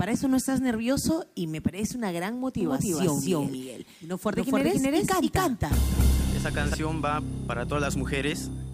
para eso no estás nervioso y me parece una gran motivación, Miguel. Dino fuerte quién eres y canta. Esta canción va para todas las mujeres